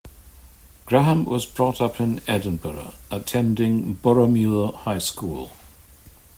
Grahame was brought up in Edinburgh, attending Boroughmuir High School.